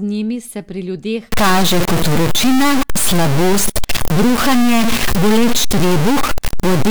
njimi se pri ljudeh kaže kot vročina, slabost, bruhanje, boleč trebuh,